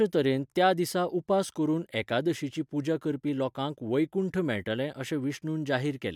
तरेन त्या दिसा उपास करून एकादशीची पुजा करपी लोकांक वैकुंठ मेळटलें अशें विष्णुन जाहीर केलें.